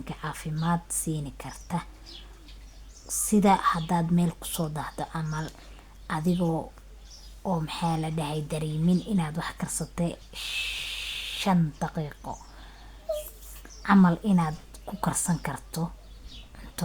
caafimad siini karta, sida hadad meel kusoodahdo camal adigoo dareemin inaad wax karsatay shan daqiiqo camal inaad kukarsankarto